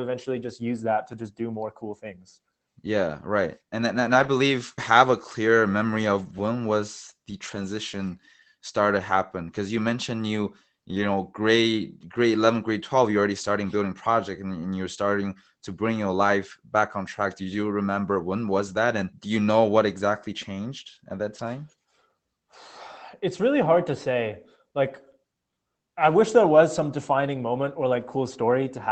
eventually just used that to just do more cool things. Yeah, right. And and I believe have a clear memory of when was the transition started to happen because you mentioned you you know grade grade 11 grade 12 you're already starting building project and, and, you're starting to bring your life back on track do you remember when was that and do you know what exactly changed at that time it's really hard to say like I wish there was some defining moment or like cool story to have